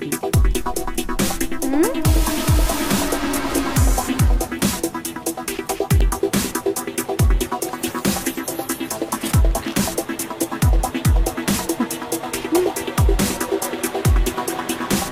baby?